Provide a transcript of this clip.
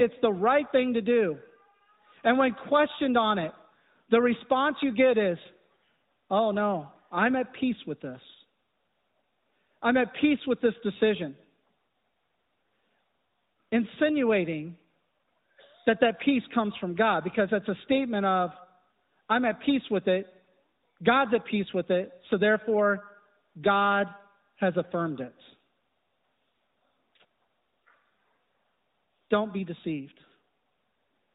it's the right thing to do. And when questioned on it, the response you get is, Oh no, I'm at peace with this. I'm at peace with this decision. Insinuating that that peace comes from God because that's a statement of, I'm at peace with it, God's at peace with it, so therefore God has affirmed it. Don't be deceived.